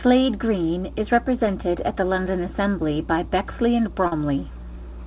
Slade Green is represented at the London Assembly by Bexley and Bromley.